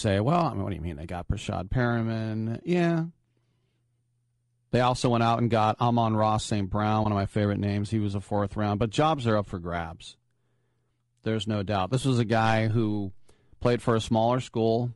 say, well, I mean, what do you mean they got Breshad Perriman? Yeah. They also went out and got Amon-Ra St. Brown, one of my favorite names. He was a fourth round, but jobs are up for grabs. There's no doubt. This was a guy who played for a smaller school,